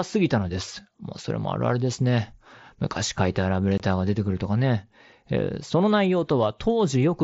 すぎたのです。まあそれもあるあるですね。昔書いたラブレターが出てくるとかね。えー、その内容とは当時よく